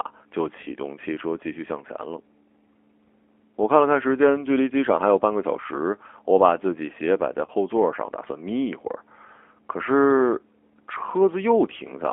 就启动汽车继续向前了。我看了看时间，距离机场还有半个小时。我把自己鞋摆在后座上，打算眯一会儿。可是车子又停下